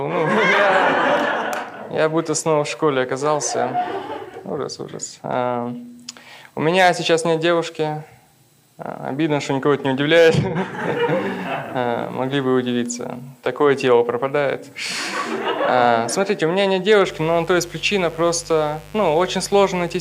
Ну, я, я будто снова в школе оказался. Ужас, ужас. А, у меня сейчас нет девушки. А, обидно, что никого это не удивляет. А, могли бы удивиться. Такое тело пропадает. А, смотрите, у меня нет девушки, но то есть причина просто, ну, очень сложно найти